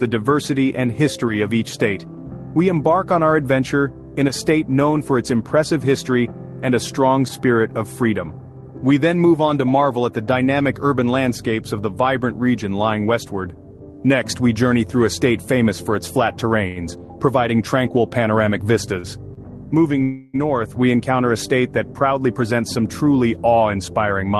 the diversity and history of each state. We embark on our adventure, in a state known for its impressive history and a strong spirit of freedom. We then move on to marvel at the dynamic urban landscapes of the vibrant region lying westward. Next, we journey through a state famous for its flat terrains, providing tranquil panoramic vistas. Moving north, we encounter a state that proudly presents some truly awe-inspiring